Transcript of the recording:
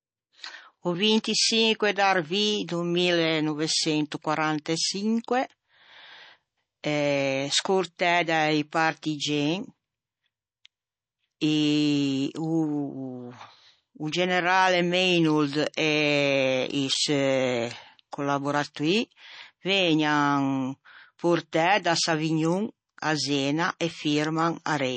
O vintiçinque d'arvî do milleneuveçentoquaranteçinque, scortæ da-i partigen, o generale Meinhold e i seu collaboratoî vëgnan portæ da Savignon à Zena e firman a